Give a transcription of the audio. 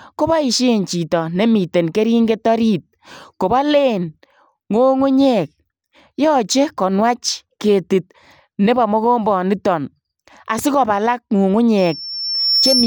kobaisheen chitoo nemiten keringeet oriit kobaleen ngungunyeek yachei konwaach ketit nebo mogombanitoon asikobalaak ngungunyeek che